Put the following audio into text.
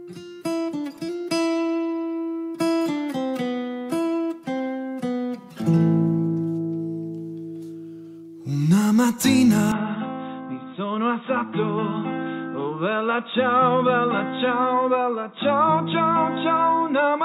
mattina mi sono alzato ciao, bella ciao, bella ciao, ciao, ciao. Una